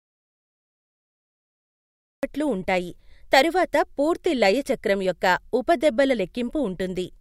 చప్పట్లు ఉంటాయి, తరువాత పూర్తి లయ చక్రం యొక్క ఉప దెబ్బల లెక్కింపు ఉంటుంది.